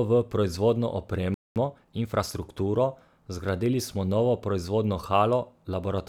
v proizvodno opremo, infrastrukturo, zgradili smo novo proizvodno halo, laboratorij.